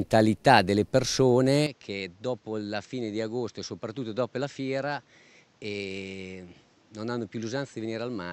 mentalità delle persone che dopo la fine di agosto e soprattutto dopo la fiera eh, non hanno più l'usanza di venire al mare,